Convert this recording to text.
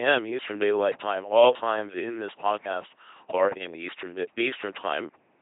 a.m. Eastern Daylight Time. All times in this podcast are in Eastern Eastern Time